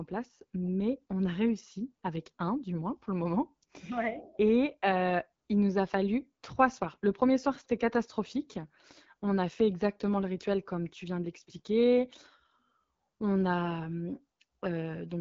en place, mais on a réussi, avec un du moins pour le moment. Et euh, il nous a fallu trois soirs. Le premier soir, c'était catastrophique. On a fait exactement le rituel comme tu viens de l'expliquer. On a euh, donc